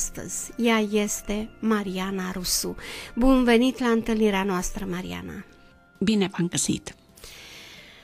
astăzi. Ea este Mariana Rusu. Bun venit la întâlnirea noastră, Mariana! Bine v-am găsit!